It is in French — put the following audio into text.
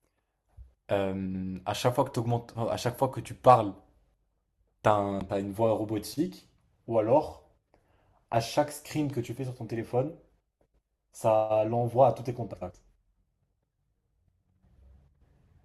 euh, à chaque fois que t'augmentes- enfin, à chaque fois que tu parles, t'as un- t'as une voix robotique, ou alors, à chaque screen que tu fais sur ton téléphone, ça l'envoie à tous tes contacts.